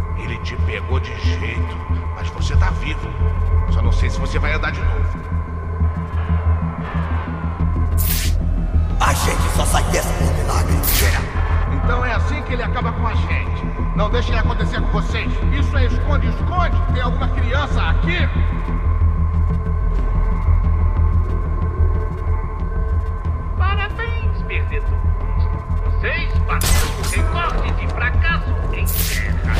sei se você vai andar de novo. A gente só sai dessa por milagre. É. Então é assim que ele acaba com a gente. Não deixem acontecer com vocês. Isso é esconde-esconde? Tem alguma criança aqui?